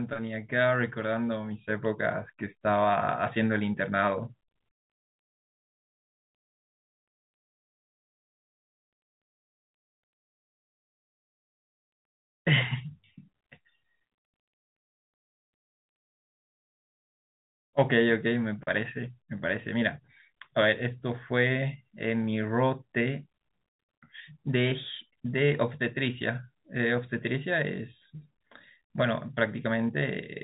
Anthony? Acá recordando mis épocas que estaba haciendo el internado. Ok, ok, me parece, me parece. Mira, a ver, esto fue en mi rote de, gi- de obstetricia. Eh, obstetricia es, bueno, prácticamente